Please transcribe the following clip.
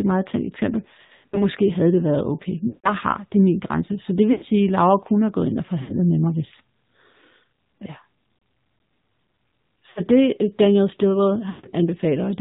meget tændt eksempel, men måske havde det været okay. Men har, det er min grænse. Så det vil sige, at Laura kunne have gået ind og forhandlet med mig, hvis, Så det øh, Daniel Stilwell han anbefaler, og